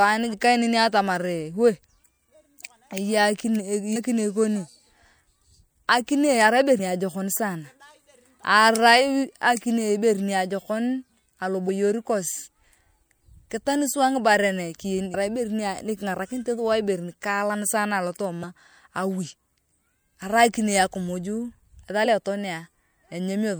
itwaan jik kaneni atamar woeee eyei akina eyei akine ikoni akine arai ibere niajokon sana arai akine ibere niajokon aloboyer kosi kitani sua ngibaren arai ibere nikingarakinit sua ibere nikaalan sana alotooma awi ara akine akimuj ethea loa tenia enyemio